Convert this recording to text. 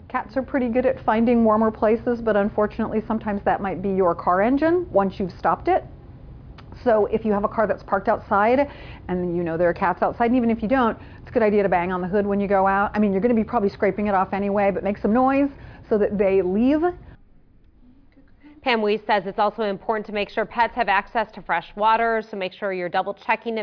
Cats are pretty good at finding warmer places, but unfortunately, sometimes that might be your car engine once you've stopped it. So if you have a car that's parked outside and you know there are cats outside, and even if you don't, it's a good idea to bang on the hood when you go out. I mean, you're going to be probably scraping it off anyway, but make some noise so that they leave. Pam Wiese says it's also important to make sure pets have access to fresh water, so make sure you're double checking to